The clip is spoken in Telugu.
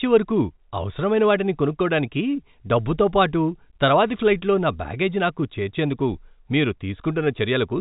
వరకు అవసరమైన వాటిని కొనుక్కోడానికి డబ్బుతో పాటు తర్వాతి ఫ్లైట్లో నా బ్యాగేజీ నాకు చేర్చేందుకు మీరు తీసుకుంటున్న చర్యలకు